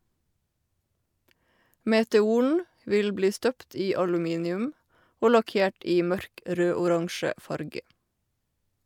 Meteoren vil bli støpt i aluminium og lakkert i mørk rød-oransje farge.